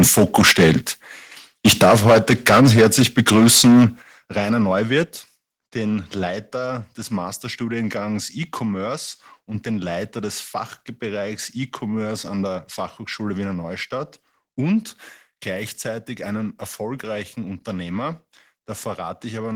Fokus stellt. Ich darf heute ganz herzlich begrüßen Rainer Neuwirth, den Leiter des Masterstudiengangs E-Commerce und den Leiter des Fachbereichs E-Commerce an der Fachhochschule Wiener Neustadt und gleichzeitig einen erfolgreichen Unternehmer. Da verrate ich aber